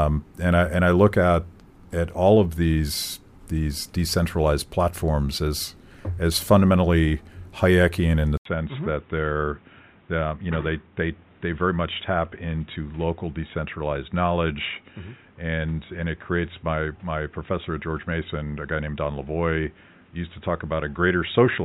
Um, and I and I look at at all of these these decentralized platforms as as fundamentally Hayekian in the sense mm-hmm. that they're, you know they they they very much tap into local decentralized knowledge, mm-hmm. and and it creates my my professor at George Mason, a guy named Don Lavoie, used to talk about a greater social